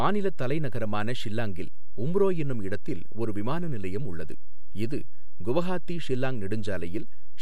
மாநிலத் தலைநகரமான ஷில்லாங்கில் உம்ரோய் எனும் இடத்தில் ஒரு விமான நிலையம் உள்ளது, இது குவஹாத்தி ஷில்லாங் நெடுஞ்சாலையில்